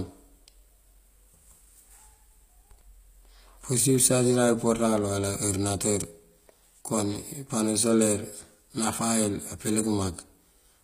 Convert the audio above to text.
mëmpurësir pësarësëran porëtabël uwala ngëworëdinatër. Kon pano soler náfá yël apelëk mak.